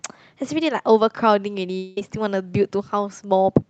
it's really like overcrowding already they still want to build to house more people